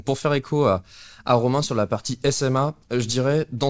pour faire écho à, à, Romain sur la partie SMA, je dirais dans